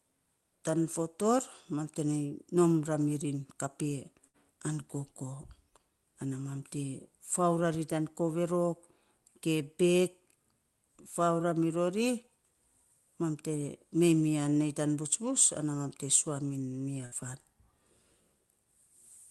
tan fo tor mam te nainy nom ra mirin, kaape an gogo, ana mam te fau ra tan ri tan koverok ge bek, fau ra mi rori, mam te mei miya nei tan buts bus mam te sua miya faan.